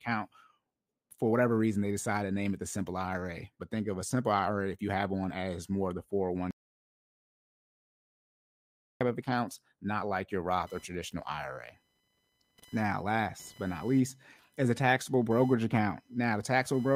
account for whatever reason they decided to name it the simple IRA. But think of a simple IRA if you have one as more of the 401k, type of accounts, not like your Roth or traditional IRA. Now, last but not least, is a taxable brokerage account. Now, the taxable brokerage